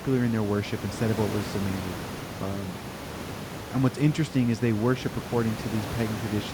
in their worship instead of what was demanded. Um, and what's interesting is they worship according to these pagan traditions,